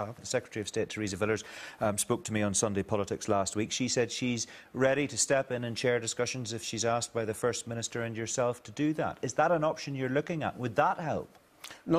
have. The Secretary of State, Theresa Villiers, um, spoke to me on Sunday Politics last week. She said she's ready to step in and chair discussions if she's asked by the First Minister and yourself to do that. Is that an option you're looking at? Would that help? No,